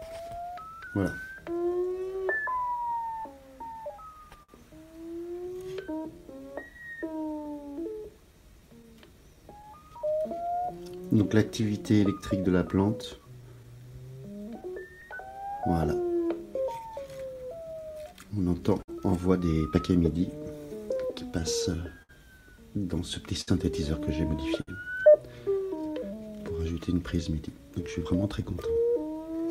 Voilà. Donc l'activité électrique de la plante. Voilà envoie des paquets MIDI qui passent dans ce petit synthétiseur que j'ai modifié pour ajouter une prise MIDI. Donc je suis vraiment très content.